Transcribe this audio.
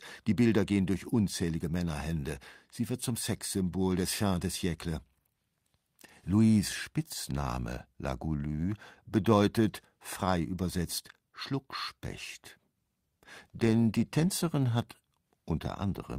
die Bilder gehen durch unzählige Männerhände, sie wird zum Sexsymbol des Fin des Siècle. Louise Spitzname, La Goulue bedeutet, frei übersetzt, Schluckspecht. Denn die Tänzerin hat unter anderem